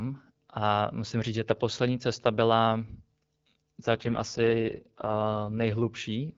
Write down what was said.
A musím říct, že ta poslední cesta byla zatím asi uh, nejhlubší